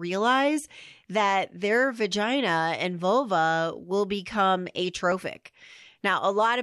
realize that their vagina and vulva will become atrophic. Now, a lot of